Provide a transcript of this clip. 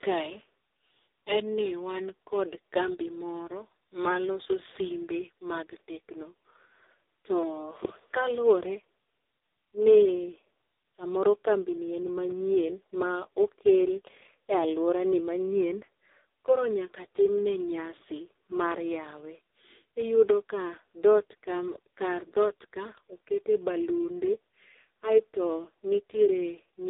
kae en ni wan kod kambi moro maloso simbe mag Tecno to kaluwore ni samoro kambini en manyien ma okel e alworani manyien koro nyaka timne nyasi mar yawe, iyudo ka kar dhot okete balunde, aeto nitiere